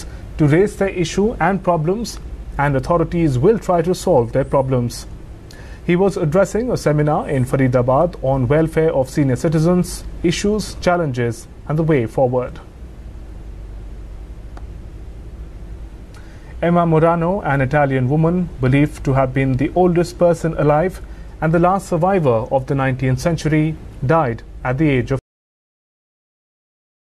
to raise their issue and problems, and authorities will try to solve their problems. He was addressing a seminar in Faridabad on welfare of senior citizens, issues, challenges, and the way forward. Emma Morano, an Italian woman believed to have been the oldest person alive and the last survivor of the 19th century, died at the age of